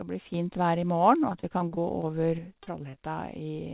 bli fint vær i morgen og at vi kan gå over Trollhetta i